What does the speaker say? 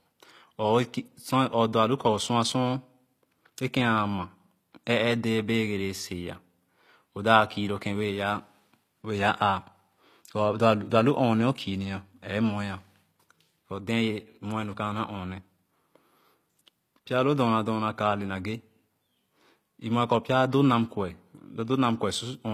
alu doa kor sua su Kén ama ɛɛ-ɛɛdee bēė yegerebee Seah O dap Kii lokēn wɛɛ ye aa lo a lu nɔɔne o kiinia e me a dee ye mue nu kaana nɔɔne pya loo dorna ka ale nage i nwe kor pya a do nam Kue su